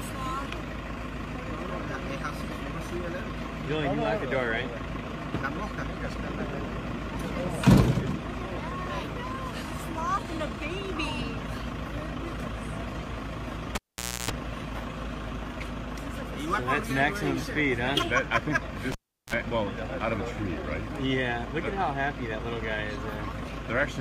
sloth. you locked the door, right? Sloth and a baby. So that's maximum speed, huh? That, I think this well, out of a tree, right? Yeah, look at how happy that little guy is there. They're actually